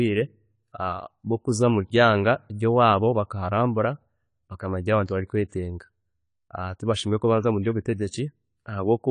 obwwire bwokuza mubyanga byowaabo bakamanya ebi abantu baraba baretenga, tibashemereire kuza mubyobutegyeki ahabwokuba